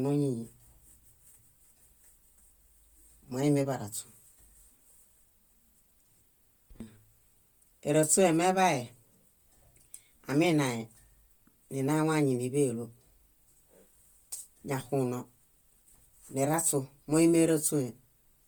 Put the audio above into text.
ñíñi: moimibaraśu. Éraśue meḃaye, aminae, ninawañi níḃelo, ñaxuno niraśu móimeraśũhe.